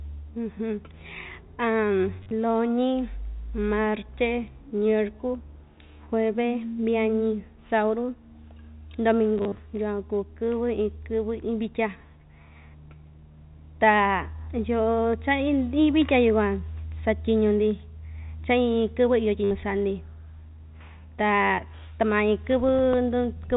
loñi, martye, ñerku, jueve, viañi, sauru, dominku, yukuan kuu kɨvɨ iin kɨvɨ iin vitya ta yo'o cha iin iin vitya yukuan satyiñu‑ndi cha iin iin kɨvɨ iyo tyiñu sa'a‑ndi ta ta mai kɨvɨ